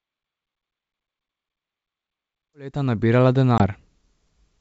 Za vse skupaj sem več kot pol leta nabirala denar.